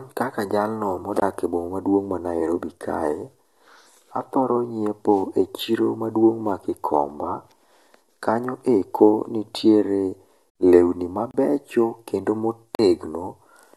kaka jalno modak e boma maduong ma Niarobi kae, athoro nyiepo e chiro maduong ma Kikomba kanyo eko nitere lweni mabecho kendo motegno